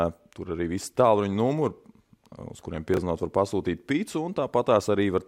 tur arī viss tālruņa numurs, eh, uz kuriem piezinot, var pasūtīt pīci. Tāpat tās arī var